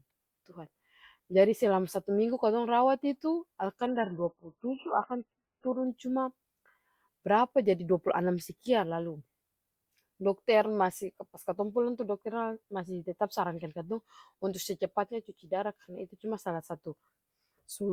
tuhan. Jadi selama satu minggu katong rawat itu akang dari duapul tuju akang turung cuma brapa jadi duapul anam sekian lalu dokter masi pas katong pulang tuh dokter masi tetap sarankan katong untuk secepatnya cuci dara karna itu cuma salah satu solusi